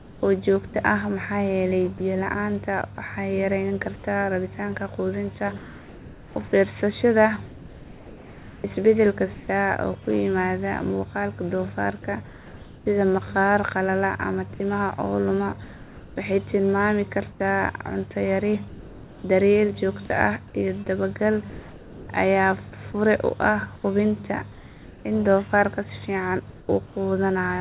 oo joogto ah maxaa yeelay biyo la'aanta waxay yareyn kartaa rabitaanka quudinta. U fiirsashada isbedel kasta oo ku yimaada muuqaalka doofaarka sida maqaar qalala ama timaha oo luma waxay tilmaami kartaa cunto yari. Daryeel joogto ah iyo dabagal ayaa fure u ah hubinta in doofaarka si fiican u quudanayo.